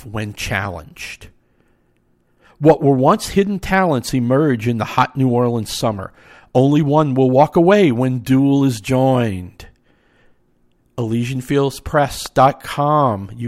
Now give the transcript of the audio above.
when challenged. What were once hidden talents emerge in the hot New Orleans summer. Only one will walk away when duel is joined. ElysianFieldsPress.com. You